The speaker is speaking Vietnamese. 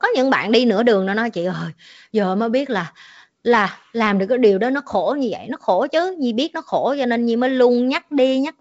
những bạn đi nửa đường nó nói chị ơi giờ mới biết là là làm được cái điều đó nó khổ như vậy nó khổ chứ nhi biết nó khổ cho nên nhi mới luôn nhắc đi nhắc